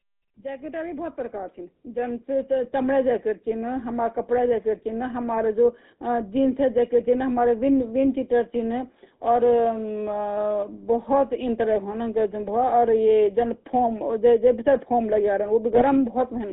जैकेट का भी कई प्रकार छीन जान चमड़े जैकेट ,कपड़ा jacket ,jeans jacket ,windcheater चीन और भूत येन त्र हों और जीना भीतर फोम लगा रहन्दा वो भी ग्राम भूहोत हंडी